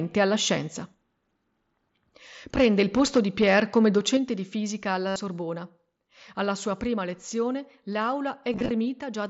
alla scienza. Prende il posto di Pierre come docente di fisica alla Sorbona. Alla sua prima lezione l'aula è gremita già